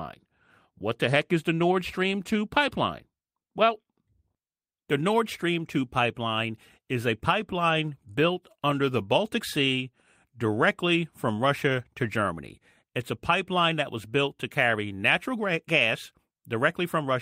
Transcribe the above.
What the heck is the Nord Stream 2 pipeline? Well, the Nord Stream 2 pipeline is a pipeline built under the Baltic Sea directly from Russia to Germany. It's a pipeline that was built to carry natural gas directly from